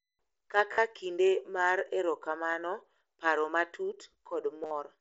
Kaka kinde mar erokamano, paro matut, kod mor,